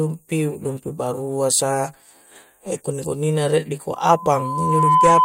dumpi' intu baruasa' kunni-kunni na re' dikua' apang, injo' dumpi